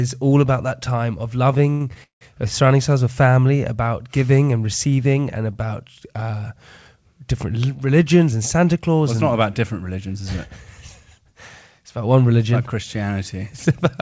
all about that time of loving, of surrounding ourselves with family, about giving and receiving, and about uh, different religions and Santa Claus. Well, it's not about different religions, is it? it's about one religion. It's about Christianity. It's about